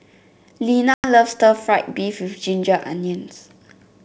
Lina loves stir fry beef with Ginger Onions